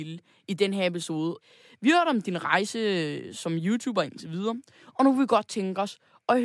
i den her episode. Vi har hørt om din rejse øh, som YouTuber indtil videre, og nu vil vi godt tænke os at